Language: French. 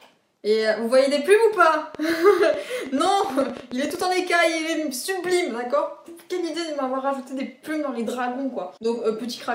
Et euh, vous voyez des plumes ou pas Non Il est tout en écailles, il est sublime, d'accord Quelle idée de m'avoir rajouté des plumes dans les dragons, quoi Donc, euh, petit